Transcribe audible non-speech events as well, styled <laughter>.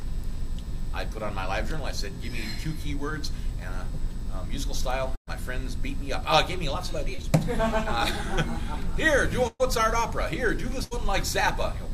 I put on my live journal, I said, give me two keywords and a musical style, and my friends beat me up. Oh, ah, it gave me lots of ideas. <laughs> Uh, <laughs> here, do a Mozart opera. Here, do this one like Zappa.